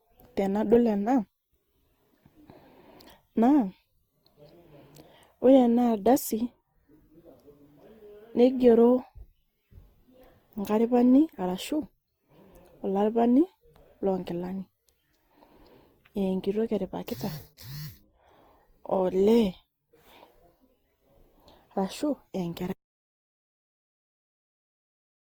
tenadol ena, naa ore enardasi, nigero enkaripani arashu olaripani lonkilani. Eenkitok eripakita, olee, arashu enkerai.